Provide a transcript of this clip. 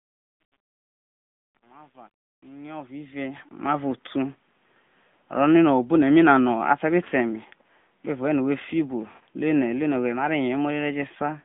ire amo va otu orini wo̱ obo ne mi na no ata be ta eme ino we fiho lu ene̱ lu ene oghere no are yo emo ri re jo sa